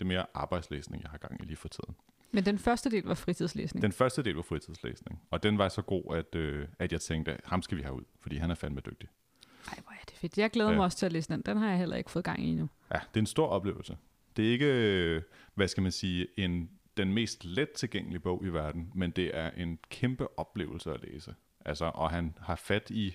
det er mere arbejdslæsning, jeg har gang i lige for tiden. Men den første del var fritidslæsning? Den første del var fritidslæsning, og den var så god, at, øh, at jeg tænkte, at ham skal vi have ud, fordi han er fandme dygtig. Nej, hvor er det fedt. Jeg glæder ja. mig også til at læse den. Den har jeg heller ikke fået gang i endnu. Ja, det er en stor oplevelse. Det er ikke, øh, hvad skal man sige, en, den mest let tilgængelige bog i verden, men det er en kæmpe oplevelse at læse. Altså, og han har fat i